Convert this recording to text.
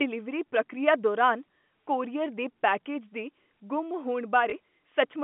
delivery ਪ੍ਰਕਿਰਿਆ ਦੌਰਾਨ courier ਦੇ ਪੈਕੇਜ ਦੇ ਗੁੰਮ ਹੋਣ ਬਾਰੇ ਸੱਚਮੁੱਚ